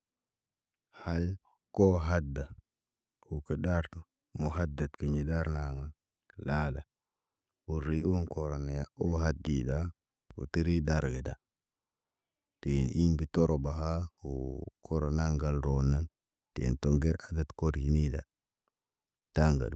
Hal, ko hada. Wo kə ɗarkə, mohadat kiɲa ɗar na ŋəŋg. Kə laaza, wo riɲõ korone u hadida, wo keri ɗar gəda. Tee imbi toro bahaa, woo koronaŋg ŋgal roonan. Teen toŋger adat koronida. Taa ŋgar